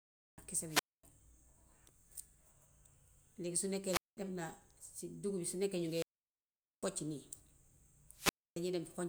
ñax kese am. Léegi su nekke dem naa si dun bi si lekka focc nii, dangay dem konte